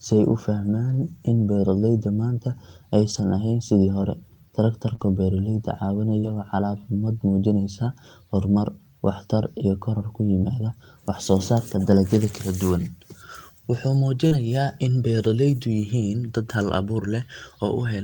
si ay u fahmaan in beeraleyda maanta aysan ahayn sidii hore. Traktorka beeralayda caawinaya waa calaamad muujinaysa horumar, waxtar iyo koror ku yimaada waxsoosaarka dalagyada kala duwan. Wuxuu muujinayaa in beeraleydu yihiin dad hal-abuur leh oo u